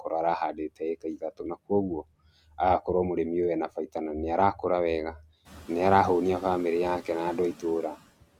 okorwo arahandĩte ta ithatũ. Na kũguo agakorwo mũrĩmi ũyũ ena baita na nĩ arakũra wega, nĩ arahũnia bamĩrĩ yake na andũ a itũũra.